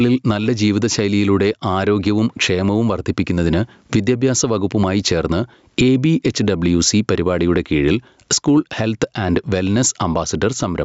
നല്ല ജീവിതശൈലിയിലൂടെ ആരോഗ്യവും ക്ഷേമവും വർധിപ്പിക്കുന്നതിന് വിദ്യാഭ്യാസ വകുപ്പുമായി ചേർന്ന് എ.ബി എച്ച്.ഡബ്ല്യു.സി പരിപാടിയുടെ കീഴിൽ school health and wellness ambassador സംരംഭം.